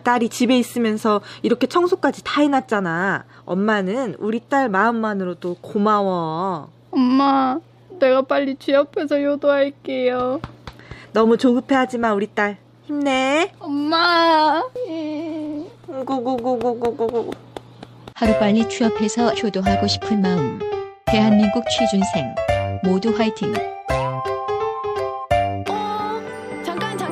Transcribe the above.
딸이 집에 있으면서 이렇게 청소까지 다 해놨잖아 엄마는 우리 딸 마음만으로도 고마워 엄마 내가 빨리 취업해서효도할게요 너무 조급해하지 마 우리 딸 힘내 엄마 고고고고고고고 하루빨리 취업해서 효도하고 싶은 마음 대한민국 취준생 모두 화이팅!